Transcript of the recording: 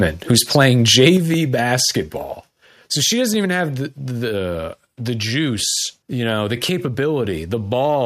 who's playing JV basketball. So she doesn't even have the, the the juice, you know, the capability, the